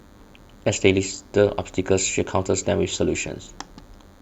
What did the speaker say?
as they list the obstacles she counters them with solutions